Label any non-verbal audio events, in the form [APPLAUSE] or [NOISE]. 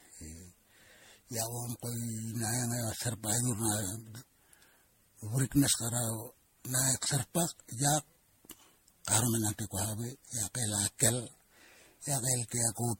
Ya vokom ko i nak ngai [UNINTELLIGIBLE] a vruk ngnes kar a nak ngai serpak. yak kaeharom enangko koa havai. Ngiak kael a kel. ngiak kael ke kopi.